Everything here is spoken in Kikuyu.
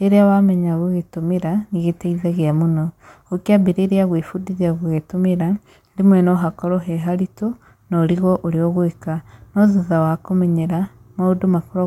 rĩrĩa wamenya gũgĩtũmĩra nĩ gĩteithagia mũno. Ũkĩambĩrĩrĩa gwĩbundithia gũgĩtũmĩra, rĩmwe no hakorwo he haritũ no ũrigwo ũrĩa ũgwĩka. No thutha wa kũmenyera, maũndũ makoragwo